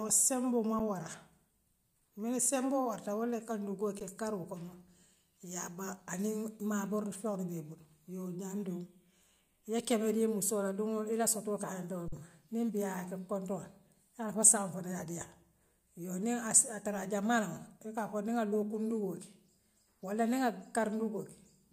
semboo man wara muŋ la semboo warta wooleka ndugoo kee karoo kono yaa ba aniŋ muŋ maaboor feŋoo beel bulu yoo jaŋ duŋ niŋ yee keme dii mussoola luŋoo nii ila sotoo kaaňanta woola niŋ bii ayaa ke kontoŋoola saňe foo saama fanaŋ yaa di ala yoo niŋ as aya tara ajammaa loŋ ikaa fo niŋ ŋaa dookundiwooti wala niŋ ŋa kar dooko ke